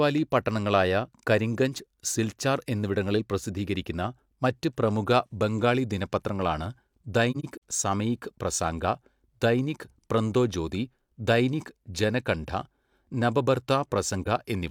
Valley പട്ടണങ്ങളായ കരിംഗഞ്ച്, സിൽചാർ എന്നിവിടങ്ങളിൽ പ്രസിദ്ധീകരിക്കുന്ന മറ്റ് പ്രമുഖ ബംഗാളി ദിനപത്രങ്ങളാണ് ദൈനിക് സമയിക് പ്രസാംഗ, ദൈനിക് പ്രന്തോജ്യോതി, ദൈനിക് ജനകണ്ഠ, നബബർത്ത പ്രസങ്ക എന്നിവ.